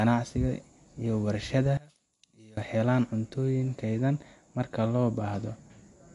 ganacsatada iyo warshadaha inay helaan cunto kaydsan marka loo baahdo.